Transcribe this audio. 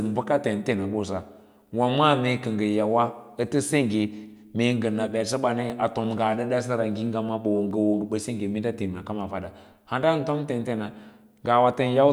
baka tentana bosa wa maa mee ka nga yawa ata segya mee ng ana bet sabana atom nga nganga ma nga nyaa dadasara pam nga wo ng aba sangye mind tom tentens mamoa tan